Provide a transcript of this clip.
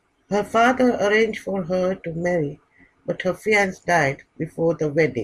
Her father arranged for her to marry but her fiance died before the wedding.